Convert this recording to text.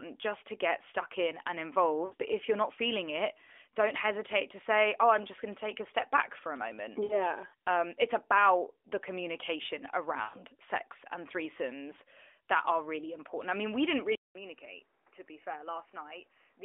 just to get stuck in and involved but if you're not feeling it don't hesitate to say oh i'm just going to take a step back for a moment yeah um, it's about the communication around sex and threesomes that are really important i mean we didn't really communicate to be fair, last night, the